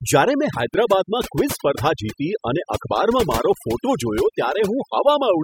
જ્યારે મેં હૈદરાબાદમાં ક્વિઝ સ્પર્ધા જીતી અને અખબારમાં મારો ફોટો જોયો ત્યારે હું હવામાં